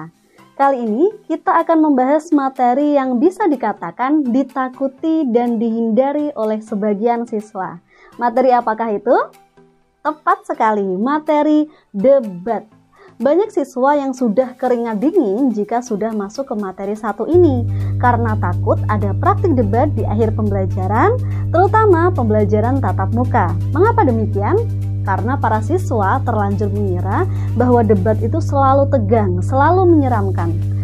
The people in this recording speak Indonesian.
Kali ini kita akan membahas materi yang bisa dikatakan ditakuti dan dihindari oleh sebagian siswa. Materi apakah itu? Tepat sekali, materi debat. Banyak siswa yang sudah keringat dingin jika sudah masuk ke materi satu ini karena takut ada praktik debat di akhir pembelajaran, terutama pembelajaran tatap muka. Mengapa demikian? Karena para siswa terlanjur mengira bahwa debat itu selalu tegang, selalu menyeramkan.